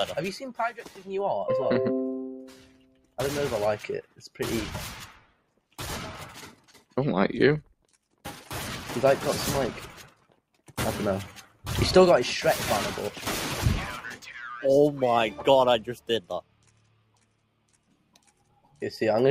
Better. Have you seen Project's new art as well? Mm-hmm. I don't know if I like it. It's pretty. I don't like you. He's like got some like. I don't know. He's still got his Shrek banner but... Oh my god, I just did that. You see, I'm gonna